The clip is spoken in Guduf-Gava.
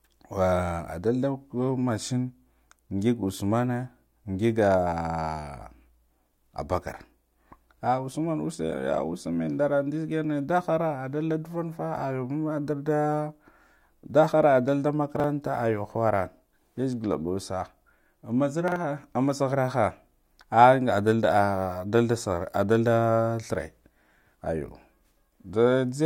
wa adaldu hm mashen ngig usmane ngiga ah abakar ah usman, use oh ussame ndara ndizikiyane ndahara adadda ndavan fa adawa makaran aya khura khura yazegula ba sa'a, amma zeraha amma sakharaha an adalda ah dalda sakhar adalda threa ayu nda